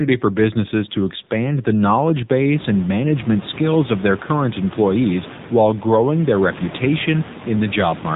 for businesses to expand the knowledge base and management skills of their current employees while growing their reputation in the job